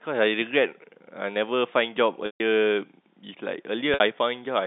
because I regret I never find job earlier is like earlier I find job I